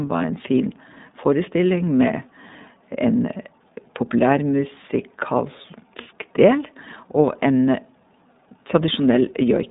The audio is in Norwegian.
var en fin forestilling med en populærmusikalsk del, og en tradisjonell